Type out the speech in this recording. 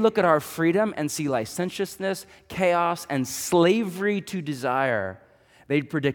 look at our freedom and see licentiousness, chaos, and slavery to desire. They'd predict